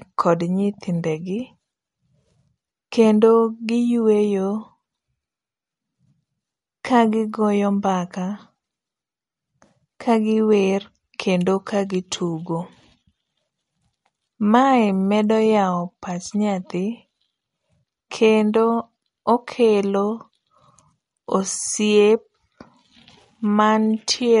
kod nyithindegi, kendo giyweyo kagigoyo mbaka kagiwer kendo ka gitugo, mae medo yao pach nyathi kendo okelo osiep manitiere